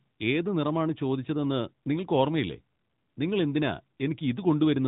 ഏത് നിറമാണ് ചോദിച്ചതെന്ന് നിങ്ങള്ക്ക് ഓർമ്മയില്ലേ? നിങ്ങള് എന്തിനാ എനിക്ക് ഇത് കൊണ്ടുവരുന്നത്?